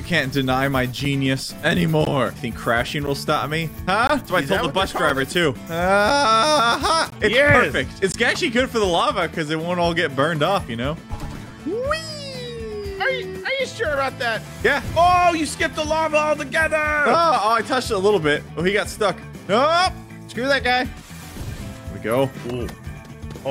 can't deny my genius anymore. You think crashing will stop me? Huh? That's I told the bus driver, too. Uh, ah, -huh. It's yes. perfect. It's actually good for the lava because it won't all get burned off, you know? Whee! Are you, are you sure about that? Yeah. Oh, you skipped the lava altogether. Oh, oh I touched it a little bit. Oh, he got stuck. Oh, screw that guy. Here we go. Ooh. Oh,